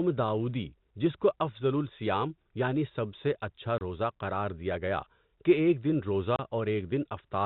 داؤدی جس کو افضلُ الصِیام، یعنی سب سے اچھا روزہ قرار دیا گیا کہ ایک دن روزہ اور ایک دن افطار